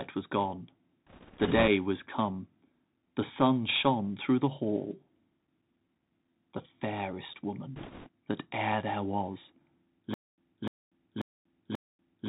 was gone, the day was come, the sun shone through the hall. The fairest woman that e'er there was lay wall.